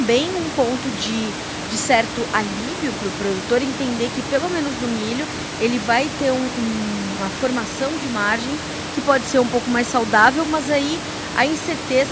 também um ponto de, de certo alívio para o produtor entender que, pelo menos no milho, ele vai ter um, um, uma formação de margem que pode ser um pouco mais saudável, mas aí a incerteza